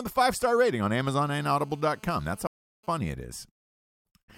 with a five star rating on Amazon and Audible.com. That's how funny it is.